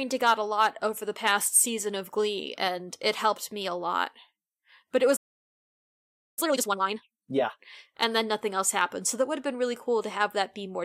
to God a lot over the past season of Glee and it helped me a lot." But it was literally just one line. Yeah. And then nothing else happened. So that would have been really cool to have that be more